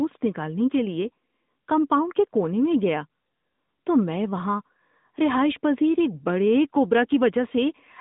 پھوس نکالنے کے لیے کمپاؤنڈ کے کونے میں گیا تو میں وہاں رہائش پذیر ایک بڑے کوبرا کی وجہ سے